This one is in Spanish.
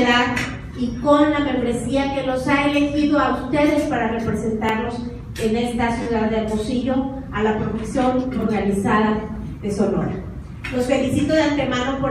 y con la membresía que los ha elegido a ustedes para representarlos en esta ciudad de Hermosillo a la profesión organizada de Sonora. Los felicito de antemano por